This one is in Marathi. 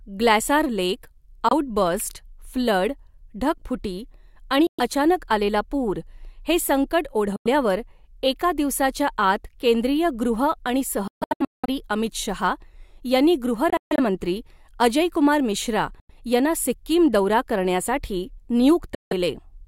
ग्लॅसार लेक आऊटबर्स्ट फ्लड ढगफुटी आणि अचानक आलेला पूर हे संकट ओढवल्यावर एका दिवसाच्या आत केंद्रीय गृह आणि सहकार मंत्री अमित शहा यांनी गृहराज्यमंत्री अजय कुमार मिश्रा यांना सिक्कीम दौरा करण्यासाठी नियुक्त केले.